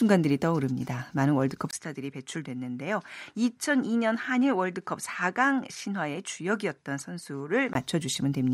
순간들이 떠오릅니다. 많은 월드컵 스타들이 배출됐는데요. 2002년 한일 월드컵 4강 신화의 주역이었던 선수를 맞춰주시면